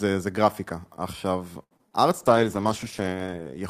זה, זה גרפיקה. עכשיו, ארט סטייל זה משהו שיכול